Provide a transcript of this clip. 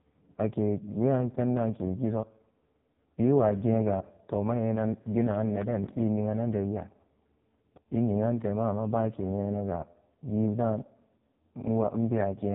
ake weyan pendanke giso wiwagena to manyenan ginagan neden eninganan dewiyan enigante ma'ama bake nyenanga wida in ebewangen